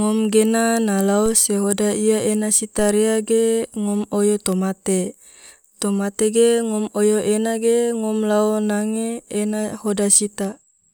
ngom gena na lao se hoda iya ena sita rea ge ngom oyo tomate, tomate ge ngom oyo ena ge ngom lao nange ena hoda sita.